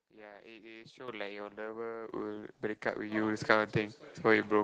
ya it it show like your lover would break up with you this kind of thing before you broke